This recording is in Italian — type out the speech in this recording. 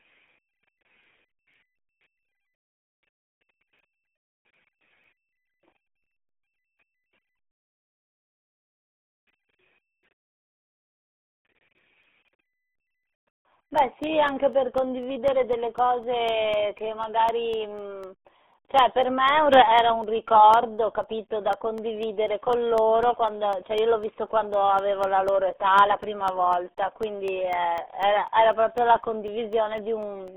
Beh, sì, anche per condividere delle cose che magari, mh, cioè per me è un re- era un ricordo, capito, da condividere con loro quando, cioè io l'ho visto quando avevo la loro età la prima volta, quindi eh, era, era proprio la condivisione di un,